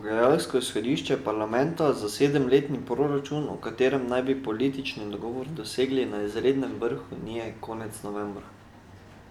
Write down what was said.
pogajalsko izhodišče parlamenta za sedemletni proračun, o katerem naj bi politični dogovor dosegli na izrednem vrhu unije konec novembra.